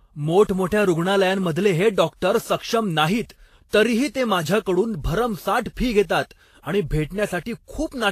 मोठमोठ्या रुग्णालयांमधले हे डॉक्टर सक्षम नाहीत, तरीही ते माझ्याकडून भरमसाठ फी घेतात आणि भेटण्यासाठी खूप